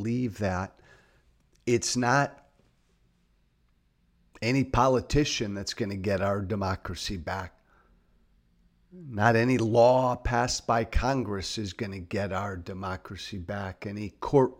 believe that it's not any politician that's going to get our democracy back. Not any law passed by Congress is going to get our democracy back, any court